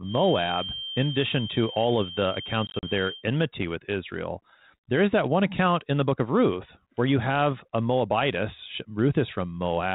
Moab, in addition to all of the accounts of their enmity with Israel, there is that one account in the book of Ruth where you have a Moabitess, Ruth is from Moab,